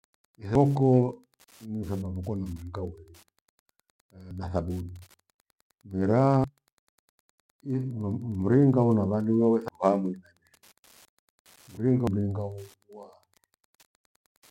Ithamba mavoko niithamba kuko na mringa weru na thabuni. Miraa ighinom mringa ura vadua wethabiha handu hamwi. Mringa mringa hu- waa